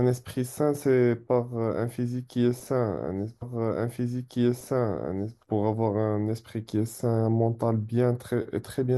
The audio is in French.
esprit sain, c'est par euh, un physique qui est sain. Un es- pour avoir un esprit qui est sain, un mental bien, très, très bien